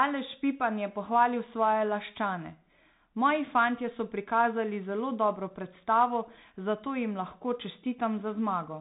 Aleš Pipan je pohvalil svoje Laščane: "Moji fantje so prikazali zelo dobro predstavo, zato jim lahko čestitam za zmago.